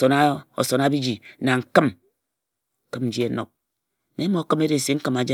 osong biji na nkim N kim, n kim nji e nob. Mme mo kim eresi n kima